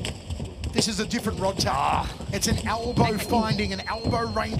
This is a different Rodtang. Ah. It's an elbow finding, an elbow range